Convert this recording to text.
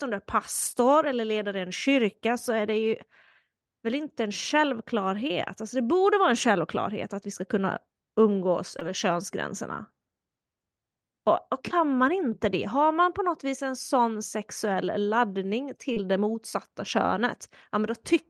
om du är pastor eller ledare i en kyrka så är det ju väl inte en självklarhet. Alltså det borde vara en självklarhet att vi ska kunna umgås över könsgränserna. Och, och kan man inte det, har man på något vis en sån sexuell laddning till det motsatta könet, ja men då tycker